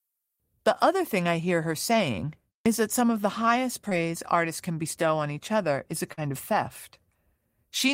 The other thing I hear her saying is that some of the highest praise artists can bestow on each other is a kind of theft. She